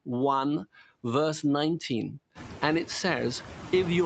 1, verse 19. And it says, If you're